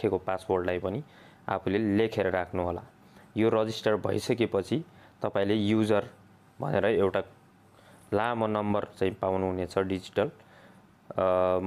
राखेको पासवर्डलाई पनि आफूले लेखेर होला यो रजिस्टर भइसकेपछि तपाईँले युजर भनेर एउटा लामो नम्बर चाहिँ पाउनुहुनेछ डिजिटल